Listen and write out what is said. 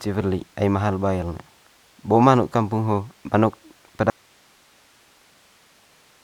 weli ai mahal bail ne, bo manuk kampung ho manuk pedaging